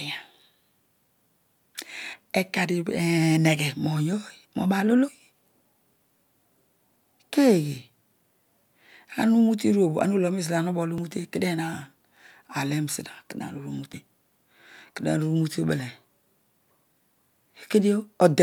ekare weghe oony ory aabalolom, keegze ang lumute vrnobles ara ologhe nuo nezo ana ubolupute kedis chaan ale znakedio ema uru route ubele kedio ode